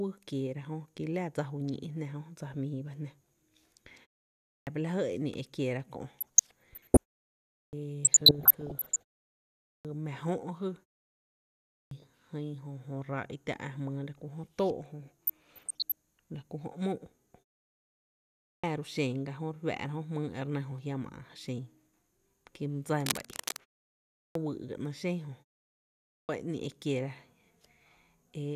fyy kieera jö ki la dsa ju ñíí’ jná jö, dsa jmii b jná, ba la jy e ï’ e kiera kö’ jy jy mⱥ jö’ jyn jyn jö ráá’ i tⱥ’ ä’ Jmyy la kú jö tóó’, la ku jö ‘móó’ jää ro xen gajö re fáá’ra jö, jmýý e re nɇ jö jiama ä’ xen kí my dsán ba i wýý’ ga nɇɇ’ xen jo e ‘nii’ e kiera